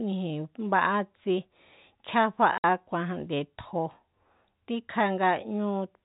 ijin ba’a tsi kjia fa’a kuajande tjo tikja nga ‘ñu